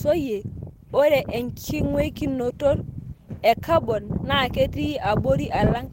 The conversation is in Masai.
ore enkingweikinotot e kabon naa ketii abori alang